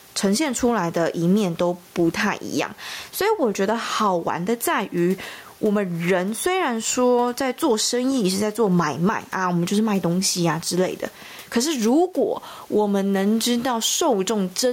呈现出来的一面都不太一样，所以我觉得好玩的在于，我们人虽然说在做生意是在做买卖啊，我们就是卖东西啊之类的，可是如果我们能知道受众真